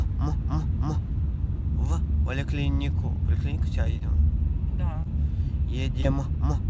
м, м, м поликлинику. Поликлинику тебя едем? Да. Едем. М -м